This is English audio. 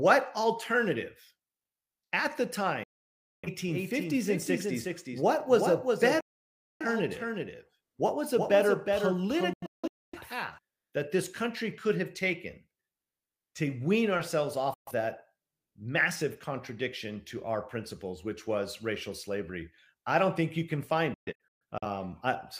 What alternative at the time 1850s and 60s, what was a better alternative? What was a better political path that this country could have taken to wean ourselves off that massive contradiction to our principles, which was racial slavery. I don't think you can find it. Um, I, so